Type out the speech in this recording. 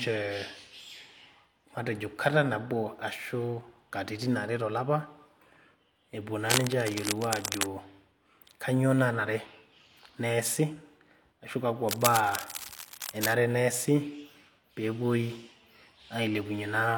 ninche matejo kata nabo ashu katitin are tolapa epuo naa ninche ayiolou aajo kanyio nanare neesi ashu kakwa baa enare neesi peepuoi ailepunyie naa